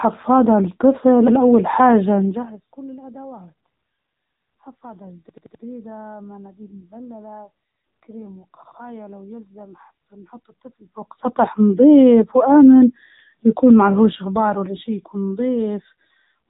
الطفل يستلقي على ظهره يعني سطح مريح، وتفتح الحفاظة الجديمة، وتمسح المنطقة بإستخدام مناديل مبللة للأطفال، بعدين بتحط الحفاظة الجديدة تحت الطفل، وتتنيها من الجنب وتتأكد إنها مشدودة بطريقة مريحة، ولازم تتأكد إن الحواف